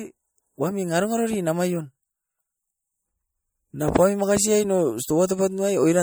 wamin arobaro ri namaion, na pai makasi ai nou sto oitupat nuai oiran